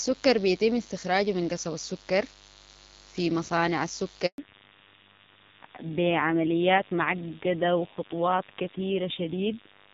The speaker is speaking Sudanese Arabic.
السكر بيتم استخراجو من قصب السكر في مصانع السكر بعمليات معقدة وخطوات كثيرة شديد